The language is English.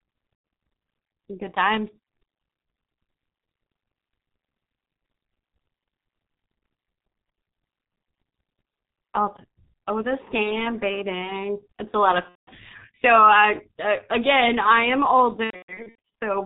Good times. Oh, the, oh, the scam baiting. It's a lot of So I, uh, again, I am older. So